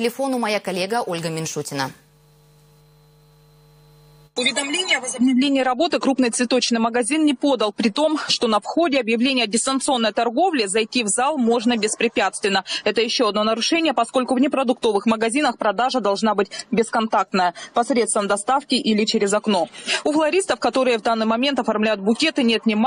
телефону моя коллега Ольга Миншутина. Уведомление о возобновлении работы крупный цветочный магазин не подал, при том, что на входе объявление о дистанционной торговле зайти в зал можно беспрепятственно. Это еще одно нарушение, поскольку в непродуктовых магазинах продажа должна быть бесконтактная, посредством доставки или через окно. У флористов, которые в данный момент оформляют букеты, нет ни